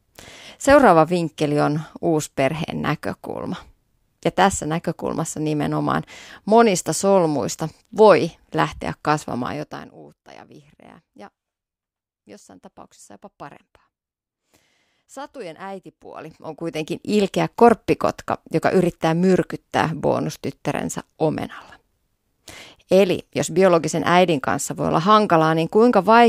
Seuraava vinkkeli on uusperheen näkökulma. Ja tässä näkökulmassa nimenomaan monista solmuista voi lähteä kasvamaan jotain uutta ja vihreää ja jossain tapauksessa jopa parempaa. Satujen äitipuoli on kuitenkin ilkeä korppikotka, joka yrittää myrkyttää bonustyttärensä omenalla. Eli jos biologisen äidin kanssa voi olla hankalaa, niin kuinka